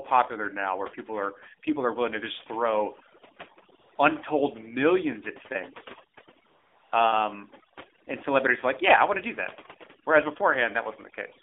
popular now, where people are people are willing to just throw untold millions at things? Um, and celebrities are like, yeah, I want to do that. Whereas beforehand, that wasn't the case.